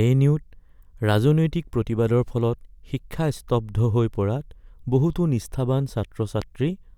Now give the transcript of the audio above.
জে.এন.ইউ.-ত ৰাজনৈতিক প্ৰতিবাদৰ ফলত শিক্ষা স্তব্ধ হৈ পৰাত বহু নিষ্ঠাৱান ছাত্ৰ-ছাত্ৰী